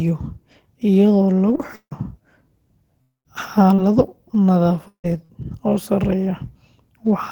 iyadoo lagu xaalado nadaafadeed oo sareeya,